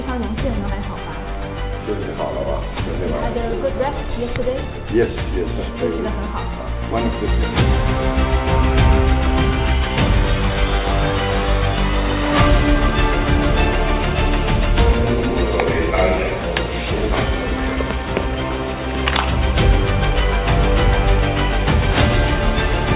常荣幸能来好吧。休息好了吧？休息好了。Had a good rest yesterday. Yes, yes.